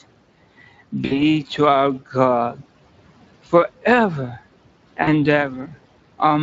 be to our God forever and ever.